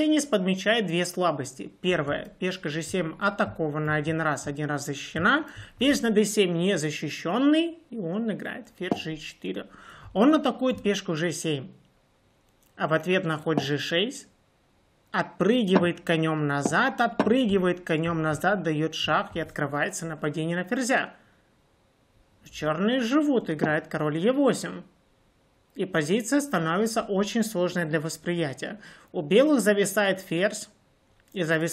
стейнис подмечает две слабости. Первая. Пешка g7 атакована один раз, один раз защищена. Пеш на d7 не защищенный, и он играет ферзь g4. Он атакует пешку g7, а в ответ на ход g6 отпрыгивает конем назад, отпрыгивает конем назад, дает шаг и открывается нападение на ферзя. Черные живут, играет король e8 и позиция становится очень сложной для восприятия. У белых зависает ферзь и зависает